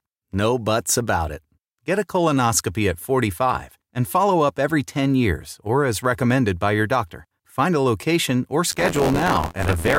No buts about it. Get a colonoscopy at 45 and follow up every 10 years or as recommended by your doctor. Find a location or schedule now at